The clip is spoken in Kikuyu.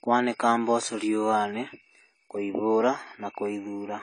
kwanĩka mboco riũanĩ, gũcihuha na gũcithura